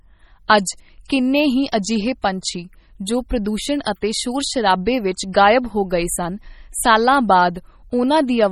ਅੱਜ ਕਿੰਨੇ ਹੀ ਅਜਿਹੇ ਪੰਛੀ ਜੋ ਪ੍ਰਦੂਸ਼ਣ ਅਤੇ ਸ਼ੋਰ ਸ਼ਰਾਬੇ ਵਿੱਚ ਗਾਇਬ ਹੋ ਗਏ ਸਨ, ਸਾਲਾਂ ਬਾਅਦ ਉਨ੍ਹਾਂ ਦੀ